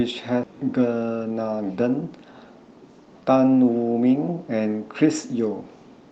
Abisheganaden Tan Wu Meng and Chris Yeo